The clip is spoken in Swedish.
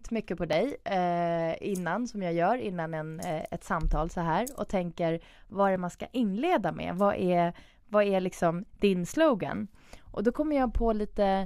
mycket på dig eh, innan, som jag gör innan en, eh, ett samtal så här och tänker vad är det man ska inleda med? Vad är, vad är liksom din slogan? Och då kommer jag på lite,